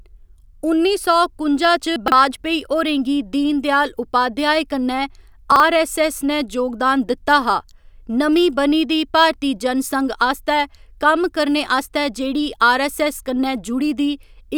उन्नी सौ कुंजा च वाजपेयी होरें गी दीनदयाल उपाध्याय कन्नै आर.ऐस्स.ऐस्स. ने जोगदान दित्ता हा, नमीं बनी दी भारती जनसंघ आस्तै कम्म करने आस्तै जेह्‌‌ड़ी आर.ऐस्स. ऐस्स. कन्नै जुड़ी दी